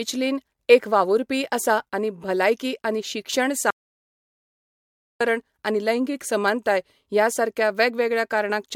Koechlin एक वावुरपीय आसा आनी भलायकी आनी शिक्षण सावन सशक्तीकरण आनी लैंगिक समानताय ह्या सारक्या वेगवेगळ्या कारणांक